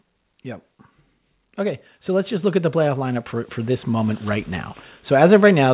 Yep. Okay, so let's just look at the playoff lineup for, for this moment right now. So as of right now,